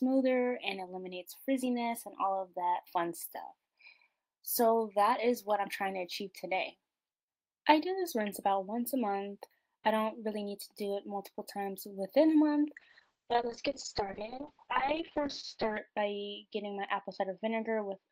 smoother and eliminates frizziness and all of that fun stuff. So that is what I'm trying to achieve today. I do this rinse about once a month. I don't really need to do it multiple times within a month, but let's get started. I first start by getting my apple cider vinegar with